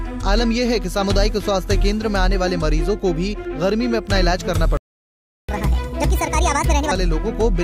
आलम यह है कि सामुदायिक स्वास्थ्य केंद्र में आने वाले मरीजों को भी गर्मी में अपना इलाज करना पड़ रहा है जबकि सरकारी आवास में रहने वाले लोगों को